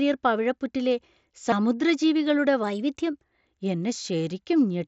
പവിഴപ്പുറ്റിലെ സമുദ്രജീവികളുടെ വൈവിധ്യം എന്നെ ശരിക്കും